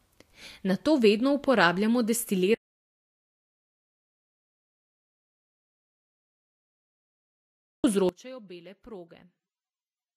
Nato vedno uporabljam destilirano povzročajo bele proge.